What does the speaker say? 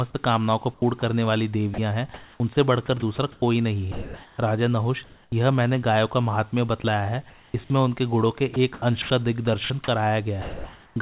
कामनाओं को पूर्ण करने वाली देवियां हैं उनसे बढ़कर दूसरा कोई नहीं है राजा नहुष यह मैंने गायों का महात्म्य बतलाया है इसमें उनके गुड़ों के एक अंश का दिग्दर्शन कराया गया है